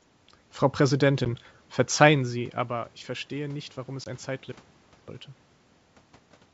Frau Präsidentin, verzeihen Sie, aber ich verstehe nicht, warum es ein Zeitlimit sollte.